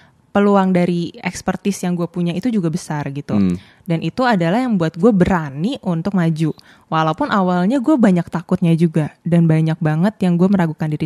peluang dari expertise yang gue punya itu juga besar gitu. Hmm. Dan itu adalah yang buat gue berani untuk maju. Walaupun awalnya gue banyak takutnya juga dan banyak banget yang gue meragukan diri